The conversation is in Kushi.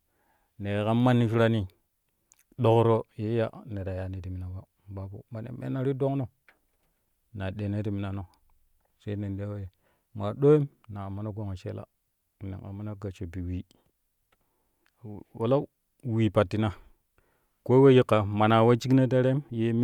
ba babu mane meena ti dongno na ɗeeno ti minano sau nen tiya wen maa ɗowem naa ammono gongo cheela non amminai gassho bi wee o palau wee pattuna koo we yikka mana wa shikno terem ye